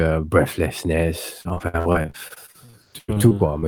breathlessness, enfin bref tout, quoi. Mon